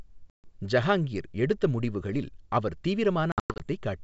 ஜஹாங்கிர் எடுத்த முடிவுகளில் அவர் தீவிரமான ஆர்வத்தைக்